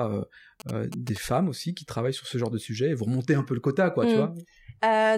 a des femmes aussi qui travaillent sur ce genre de sujet et vous remontez un peu le quota, quoi, tu mhm. vois.